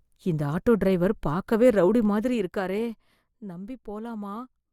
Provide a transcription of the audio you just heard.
இந்த auto driver பார்க்கவே rowdy மாதிரி இருக்காரே, நம்பி போலாமா?